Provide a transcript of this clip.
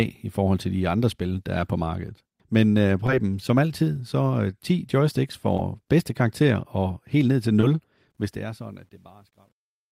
dag, i forhold til de andre spil, der er på markedet. Men øh, Preben, som altid, så 10 joysticks for bedste karakter og helt ned til 0 hvis det er sådan, at det bare er skrald.